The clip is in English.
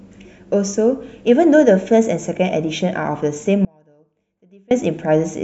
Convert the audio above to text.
also even though the first and second edition are of the same difference in prices